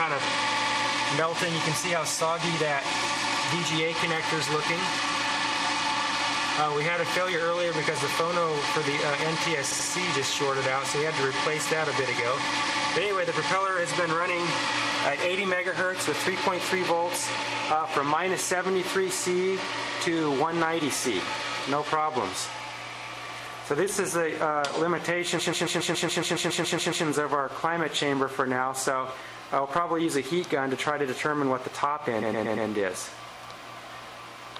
kind of melting. You can see how soggy that VGA connector is looking. Uh, we had a failure earlier because the phono for the uh, NTSC just shorted out, so we had to replace that a bit ago. But anyway, the propeller has been running at 80 megahertz with 3.3 volts uh, from minus 73C to 190C. No problems. So this is the uh, limitations of our climate chamber for now. So I'll probably use a heat gun to try to determine what the top end is.